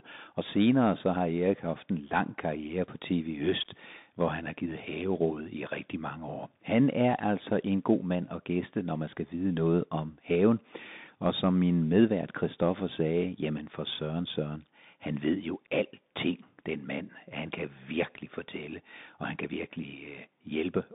Og senere så har Erik haft en lang karriere på TV Øst, hvor han har givet haveråd i rigtig mange år. Han er altså en god mand og gæste, når man skal vide noget om haven. Og som min medvært Christoffer sagde, jamen for Søren Søren, han ved jo alting den mand, at han kan virkelig fortælle, og han kan virkelig øh, hjælpe